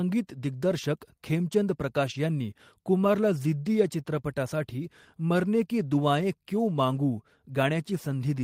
संगीतदिग्दर्शक खेमचंद प्रकाश यांनी कुमारला 'जिद्दी' या चित्रपटासाठी 'मरनेकी दुआएँ क्यों मांगू' गाण्याची संधी